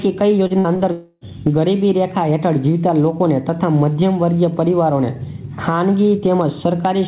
પૈકી કઈ યોજના અંતર્ગત ગરીબી રેખા હેઠળ જીવતા લોકોને તથા મધ્યમ વર્ગીય પરિવારોને ખાનગી તેમજ સરકારી